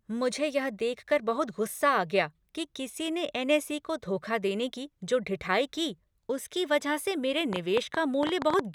मुझे यह देख कर बहुत गुस्सा आ गया कि किसी ने एन.एस.ई. को धोखा देने की जो ढिठाई की उसकी वजह से मेरे निवेश का मूल्य बहुत